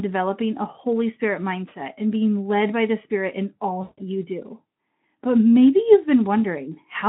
developing a Holy Spirit mindset and being led by the Spirit in all you do. But maybe you've been wondering, how